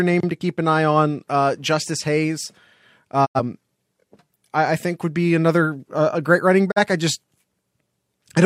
name to keep an eye on, uh, Justice Haynes. Um, I, I, think would be another uh, a great running back. I just I